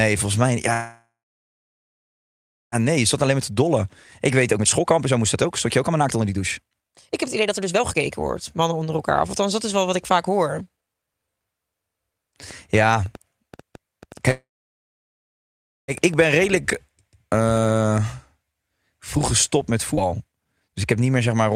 Nee, volgens mij, ja, nee, je zat alleen met de dolle. Ik weet ook met schoolkampen, zo moest dat ook. Stond je ook allemaal naakt onder die douche? Ik heb het idee dat er dus wel gekeken wordt, mannen onder elkaar. Of althans, dat is wel wat ik vaak hoor. Ja. Kijk, ik ben redelijk eh, vroeg gestopt met voetbal. Dus ik heb niet meer, zeg maar, rond